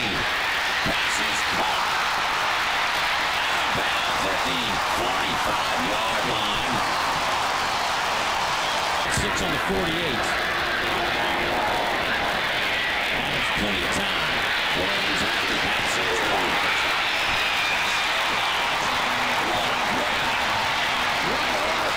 Pass is caught. Out of bounds at the 45-yard line. Sits on the 48 plenty of time. Going up top, is caught